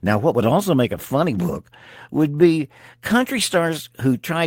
Now, what would also make a funny book would be country stars who tried